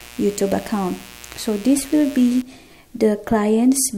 YouTube account. So this will be the client's